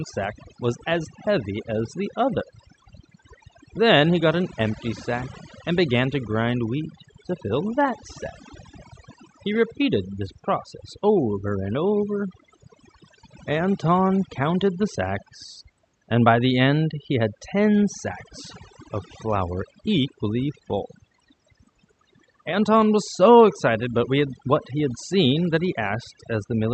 sack was as heavy as the other. Then he got an empty sack and began to grind wheat to fill that sack. He repeated this process over and over. Anton counted the sacks, and by the end he had ten sacks of flour equally full. Anton was so excited but we had what he had seen that he asked as the miller